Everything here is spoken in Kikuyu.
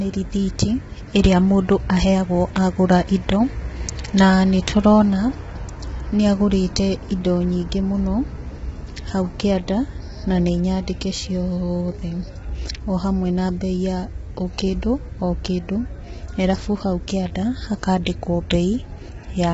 nĩ rithiti ĩrĩa mũndu aheagwo agũra indo na nĩ tũrona nĩ agũrĩte indo nyingĩ mũno haũ kĩanda na nĩ nyandĩke ciothe o hamwe na mbei ya o kĩndũ o kĩndũ arabũ haũ kĩanda hakaandĩkwo mbei ya